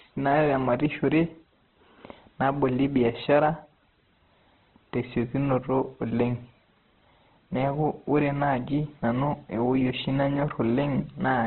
aramatishore nabolie biashara tesiokinoto oleng neeku ore naaji nanu ewueji nanyor oleng naa